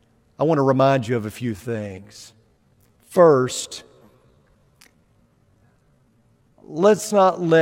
I want to remind you of a few things. First, let's not